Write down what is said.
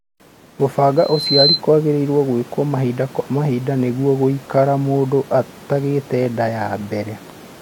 Kũbanga ũciari kwagĩrĩirwo gwĩko mahinda kwa mahinda nĩguo gũikara mũndũ atagĩte nda ya mbere